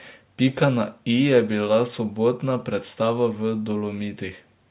Pika na i je bila sobotna predstava v Dolomitih.